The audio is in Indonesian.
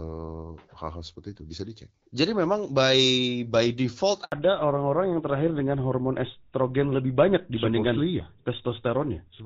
eh, hal-hal uh, seperti itu bisa dicek. Jadi memang by by default ada orang-orang yang terakhir dengan hormon estrogen lebih banyak dibandingkan ya. testosteronnya.